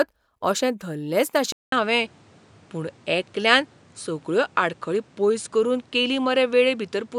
अशें धल्लेंच नाशिल्लें हावें. पूण एकल्यान सगळ्यो आडखळी पयस करून केली मरे वेळेभीतर